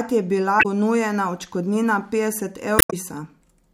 je bila ponujena odškodnina petdeset izbrisa.